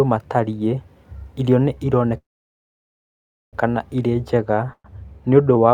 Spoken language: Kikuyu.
matariĩ, irio nĩ ironeka irĩ njega nĩ ũndũ wa mbura njega ĩrĩa yurĩte